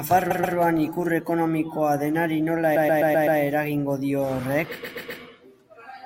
Nafarroan ikur ekonomikoa denari nola eragingo dio horrek?